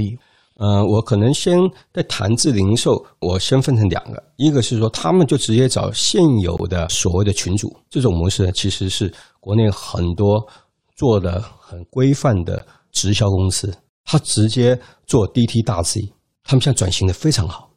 例。嗯，我可能先在谈自零售，我先分成两个，一个是说他们就直接找现有的所谓的群主这种模式，呢，其实是国内很多做的很规范的直销公司，他直接做 DT 大 C，他们现在转型的非常好。